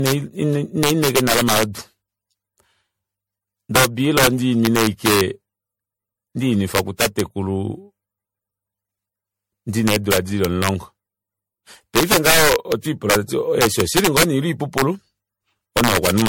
ina ndinwa ashike nale omalodu ndee o beer ondeinwine ashike ndiinwifwa ku tatekulu ndina eedula dili omulongo paife ngaho otwiipula toti oo eshi oshili ngoo nee ile oipupulu omunhu ou okwanwa